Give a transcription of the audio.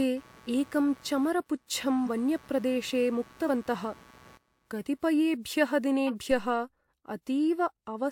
एकम् चमरपुच्छं वन्यप्रदेशे मुक्तवन्तः, कतिपयेभ्यः दिनेभ्यः अतीव